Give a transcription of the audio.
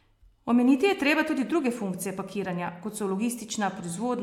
Omeniti je treba tudi druge funkcije pakiranja, kot so logistična, proizvodna,